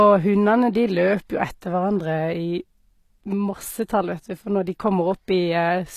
Og hundene, de løp jo etter hverandre i massetall, vet du, for når de kommer opp i